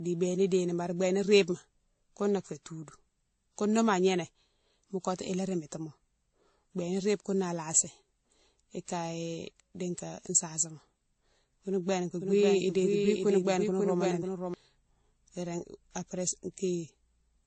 di béna dénéye bari béna ribe ma kouné fé toudou, koune nima gnéné mo kotou ila rémétimo, béne ribe koune né alasi, ikaye dika sasima foune béne koune bi déti, bi koune béne koune roumouni ni irégui, aprés